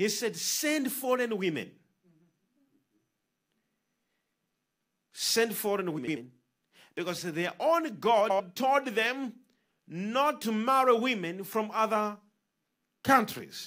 He said, Send foreign women. Send foreign women because their own God told them not to marry women from other countries.